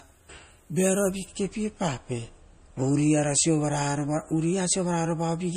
vearoavi kekepaepape vo umia sovaraia vao